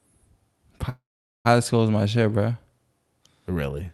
Pilot school is my shit, bro. Really?